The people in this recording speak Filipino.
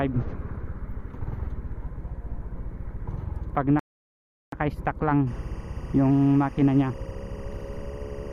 pag naka-stack lang yung makina niya